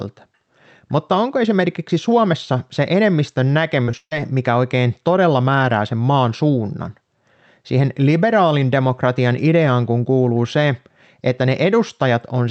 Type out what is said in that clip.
Mutta onko esimerkiksi Suomessa se enemmistön näkemys se, mikä oikein todella määrää sen maan suunnan? Siihen liberaalin demokratian ideaan kun kuuluu se, että ne edustajat on